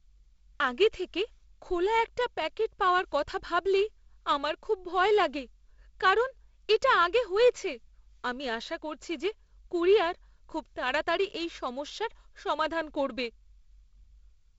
আগে থেকে খোলা একটা প্যাকেট পাওয়ার কথা ভাবলেই আমার খুব ভয় লাগে কারণ এটা আগে হয়েছে; আমি আশা করছি যে কুরিয়ার খুব তাড়াতাড়ি এই সমস্যার সমাধান করবে।